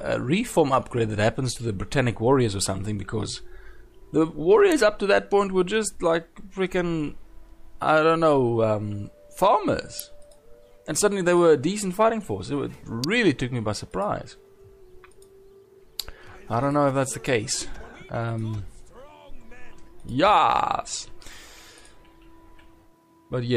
a, reform upgrade that happens to the Britannic Warriors or something, because the Warriors up to that point were just like freaking, I don't know, um, farmers. And suddenly they were a decent fighting force. It really took me by surprise. I don't know if that's the case. Um, yes! But